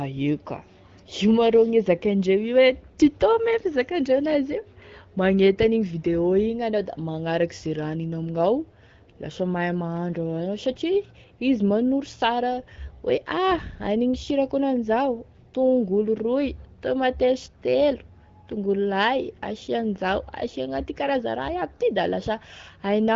A ie ka io ma rô gne zakaindreo io e, tuto moa e fizakandreo an'azy io magnety an'igny vidéo igny anao da magnaraky ze raha aniny amignao, lasa mahay mahandro avao anao satria izy manoro sara hoe ha anigny sira ankoanan'izao, tongolo roy, tomatesy telo, tongolo lay asia an'izao, asiana ty karaza raha iaby ty da lasa hainao